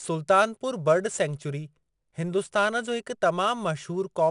Sultanpur bird sanctuary Hindustan जो हिकु तमामु मशहूर